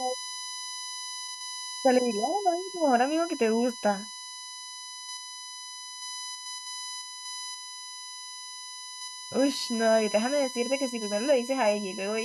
Se le diría a tu mejor amigo que te gusta. Uy, no, David, déjame decirte que si primero le dices a ella y luego ella